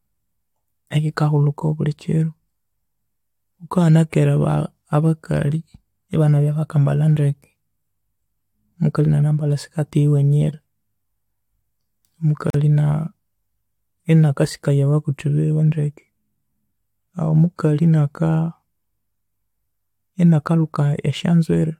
eyikahulhuka obulikiro, ghukabana kera aba- abakalhi ebanabya bakambalha ndeke, omukalhi enanambalha sikathi yiwe nyiri, omukalhi ina- inaka sikaya ababuthi biwe ndeke, omukalhi inaka inakalhuka esyonzwiri